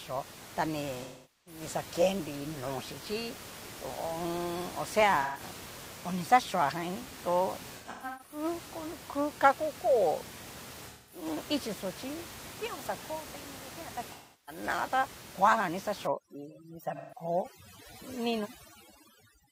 xhó, ta ni xa kenri nochí ho o on. osea o ni xa xhoajan ini tó aku ku kako kó ichixó chí dikan oxa tecnología jan ta xana ta koa jan ni xa xhó y ni xa nroko nino.